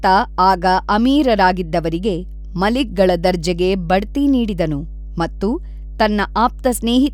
ಆಗ ಅಮೀರರಾಗಿದ್ದವರಿಗೆ ಮಲಿಕ್‌ಗಳ ದರ್ಜೆಗೆ ಬಡ್ತಿ ನೀಡಿದನು ಮತ್ತು ತನ್ನ ಆಪ್ತ